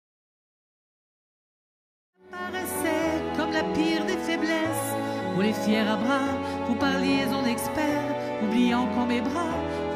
un seul mot de tendresse, vous apparaissait comme la pire des faiblesses. Vous les fiers à bras, vous parliez en expert, oubliant qu'en mes bras,